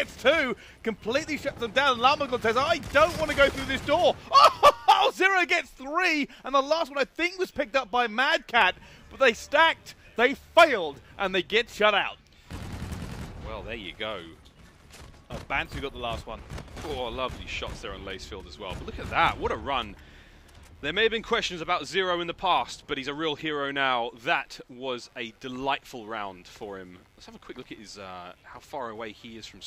gets two. Completely shuts them down. Lama says, I don't want to go through this door. Oh! Zero gets three, and the last one I think was picked up by Mad Cat, but they stacked, they failed, and they get shut out. Well, there you go. Oh, Bance got the last one. Oh, lovely shots there on Lacefield as well. But look at that, what a run. There may have been questions about Zero in the past, but he's a real hero now. That was a delightful round for him. Let's have a quick look at his uh, how far away he is from